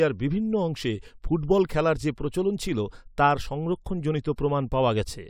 বিভিন্ন অংশে 'football' খেলার যে প্রচলন ছিল, তার সংরক্ষণজনিত প্রমাণ পাওয়া গেছে।